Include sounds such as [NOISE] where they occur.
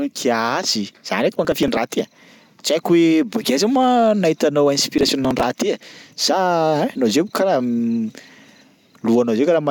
kiasy! Za ndraiky mankafy an'raha ty ai. Tsy haiko hoe bôkaiza moa nahitanao inspiration-nao n'raha ty e? Sa ein anao zainy karaha [HESITATION] lohanao zay karaha